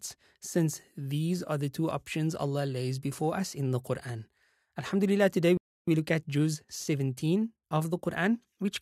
since these are the two options Allah lays before us in the Quran. Alhamdulillah, today we look at Juz 17 of the Quran, which